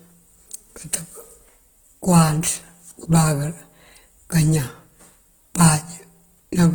kёtёb, kёwáanţ, kёbáakёr, kañan, páaj ná